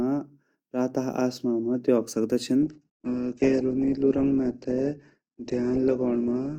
मा राता आसमान मा देख सकदा छिन अर गेहरू नीलू रंग मेते ध्यान लगोण्ड मा